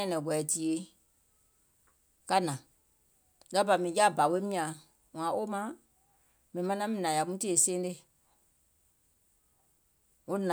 nyɛ̀nɛ̀ŋ gɔ̀ɛ̀ɛ tìyèe ka hnȧŋ, ɗɔɔbȧ mìŋ jaȧ bȧ woum nyȧȧŋ, oldma, mìŋ manaŋ miŋ hnȧŋ yȧwium tìyèe seenè, wo hnȧŋ